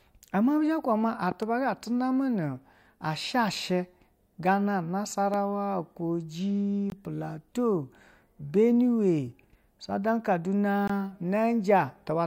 ama biza kube atu gatu namɛ nu ashashi gana nasarawa, kogi, plato, benɛwe, saudan kaduna, naja ba